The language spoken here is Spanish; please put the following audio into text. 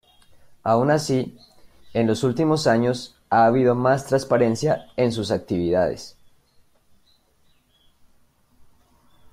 Aun así, en los últimos años, ha habido más transparencia en sus actividades.